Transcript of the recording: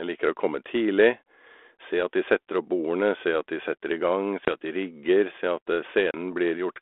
Jeg liker å komme tidlig, se at de setter opp bordene, se at de setter i gang, se at de rigger, se at scenen blir gjort